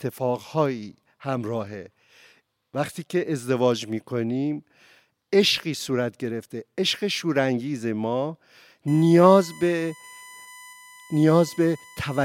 اتفاقهایی همراهه وقتی که ازدواج میکنیم عشقی صورت گرفته عشق شورانگیز ما نیاز به نیاز به